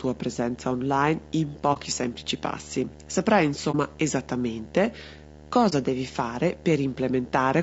tua presenza online in pochi semplici passi. Saprai insomma esattamente cosa devi fare per implementare